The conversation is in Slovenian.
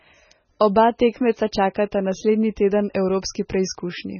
Oba tekmeca čakata naslednji teden evropski preizkušnji.